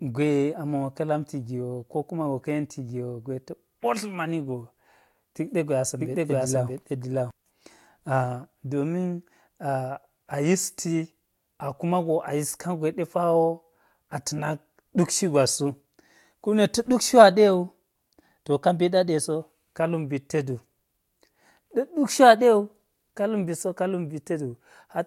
gwe a mo ka̱ lamti gi wo, ko kuma go ka̱ yenti gi wo, gwe ta̱ ɓotl mani go tik ɗe gwe asa̱ mbet ɗe dila wu. domin a yisti, kuma go a yis kangwe ɗe pa wo ata̱ nak ɗuk shu gwas wu. Kun ɗe ta̱ ɗuk shu aɗe wu, to ka mbit aɗe so ka luk mbit te ɗu, ɗe ɗuk shu aɗe wu ka luk mbit so, ka luk mbit te ɗu.